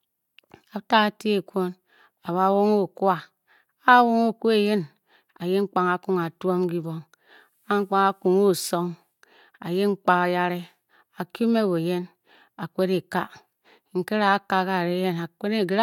ah nkge nka osong ba ukep npke oyen ba tume le oyen ba pkede ka nthe ba ka oyen nkele